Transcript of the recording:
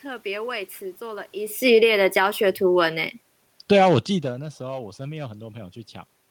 特别为此做了一系列的教学图文呢。对啊，我记得那时候我身边有很多朋友去抢，